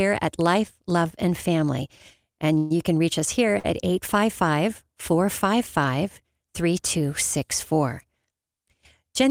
here at Life, Love, and Family. And you can reach us here at 855 455 3264. Jenny